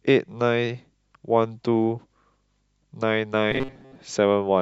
eight nine one two nine nine seven